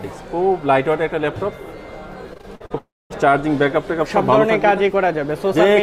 disk খুব light একটা laptop খুব চার্জিং ব্যাকআপ টাকা সব ধরনের কাজই করা যাবে সোশ্যাল